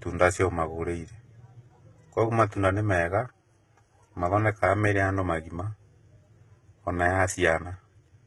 matunda ũcio ũmagũrĩire. Koguo matunda nĩ mega nĩ mathondekaga mĩrĩ ya andũ magima ona ya ciana,